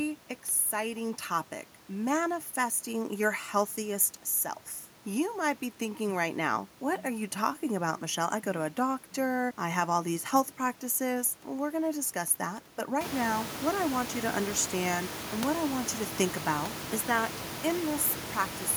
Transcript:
exciting topic, manifesting your healthiest self. You might be thinking right now, what are you talking about, Michelle? I go to a doctor. I have all these health practices. We're going to discuss that. But right now, what I want you to understand and what I want you to think about is that in this practice